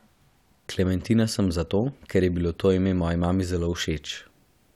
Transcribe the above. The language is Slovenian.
Klementina sem zato, ker je bilo to ime moji mami zelo všeč.